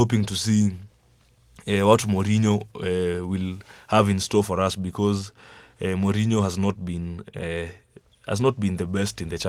hoping to see uh, what Mourinho uh, will have in store for us because Mourinho has not been has not been the best in the